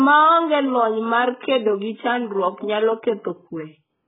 maonge lony mar kedo gi chandruoge nyalo ketho kuwe.